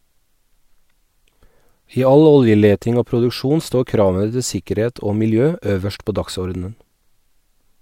I all oljeleting og -produksjon står kravene til sikkerhet og miljø øverst på dagsordenen.